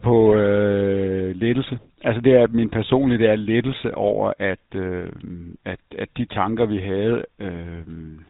på øh, lettelse. Altså det er min personlige, det er lettelse over, at, øh, at, at de tanker, vi havde, øh,